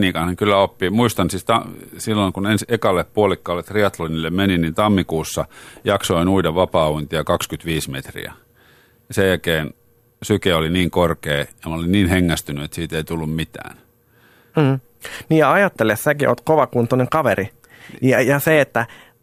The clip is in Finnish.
tekniikahan kyllä oppii. Muistan siis ta- silloin, kun ensi ekalle puolikkaalle triatlonille menin, niin tammikuussa jaksoin uida vapaa 25 metriä. Sen jälkeen syke oli niin korkea ja mä olin niin hengästynyt, että siitä ei tullut mitään. Mm. Niin ja ajattele, säkin oot kovakuntoinen kaveri. Ja, ja se, että